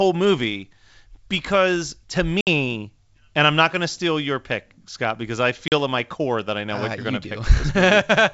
whole movie because to me, and I'm not gonna steal your pick, Scott, because I feel in my core that I know what Uh, you're gonna you pick.